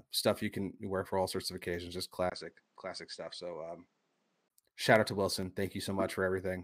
stuff you can wear for all sorts of occasions. Just classic, classic stuff. So, um, shout out to Wilson. Thank you so much for everything,